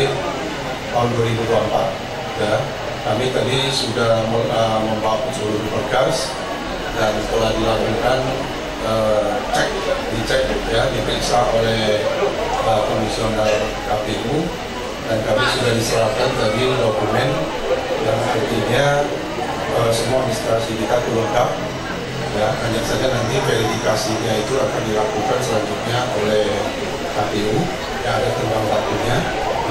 tahun 2024. Ya, kami tadi sudah uh, membawa seluruh berkas dan setelah dilakukan uh, cek, dicek ya, diperiksa oleh uh, komisioner KPU dan kami sudah diserahkan tadi dokumen yang artinya uh, semua administrasi kita lengkap ya hanya saja nanti verifikasinya itu akan dilakukan selanjutnya oleh KPU ya ada tentang waktunya